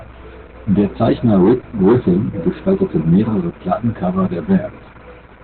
Der Zeichner Rick Griffin gestaltete mehrere Plattencover der Band.